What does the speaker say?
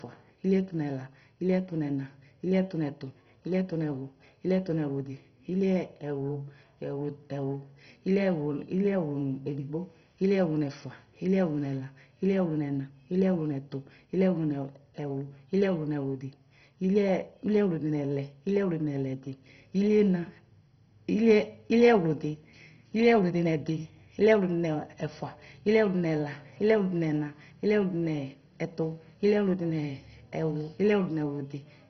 ɛfʋa iliena nɛla iliena nɛna iliena nɛtʋ iliena nɛwlʋ iliena nɛwlʋdɩ iliena nɛlɛ iliena nɛlɛdɩ iliɛtʋ iliɛrʋ nedigbo iliɛtʋ nɛfʋa ikiɛtʋ nɛla iliɛtʋ nɛna iliɛtʋ nɛtʋ iliɛtʋ nɛwlʋ iliɛtʋ nɛwlʋdɩ ilietʋ nɛlɛ iliɛtʋ nɛlɛdɩ iliɛwlʋ iliɛwlʋ nedigbo iliɛwlʋ nɛfʋa iliɛwlʋ nɛla iliɛwlʋ nɛnɛ iliɛwlʋ nɛtʋ iliɛwlʋ nɛwlʋ iiiɛwlʋ nɛwlʋdɩ iliɛwlʋ nɛlɛ iliɛwlʋ nɛlɛdɩ iliena iliɛwlʋdɩ iliɛwlʋdɩ nɛdɩ iliɛwlʋdɩ nɛfʋa ilɛwlʋdɩ nɛla iliɛwlʋdɩ nɛna iliɛwlʋdɩ nɛtʋ iliɛwlʋdɩ nɛwlʋ iliɛwlʋdɩ nɛwlʋdɩ